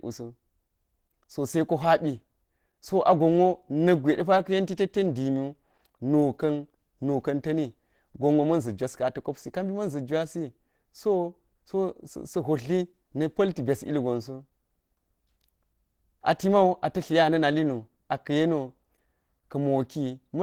pa̱likwuso sai ko huipi, so a gonwo na̱kgwai ɗepa̱ wa ḵayenti tetten di miwu, nukan ta̱ni gonwo ma̱n za̱t jwaskan ata̱ ata̱ kopsi, ka̱bi ma̱n za̱t jwasi so so sa sahottliyi na pa̱lti bya̱si ilgonso atimau ata̱ tliya na̱ nalu nu aka̱ yeniwu ka̱ moki